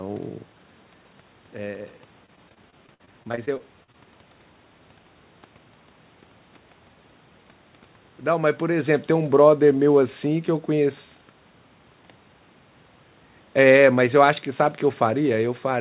Então, mas eu, não, mas por exemplo, tem um brother meu assim que eu conheci. É, mas eu acho que sabe o que eu faria? Eu